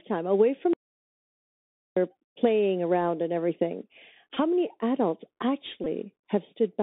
lifetime, away from you're playing around and everything, how many adults actually have stood